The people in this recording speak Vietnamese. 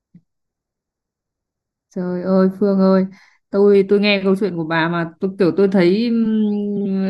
trời ơi Phương ơi tôi tôi nghe câu chuyện của bà mà tôi kiểu tôi thấy ừm,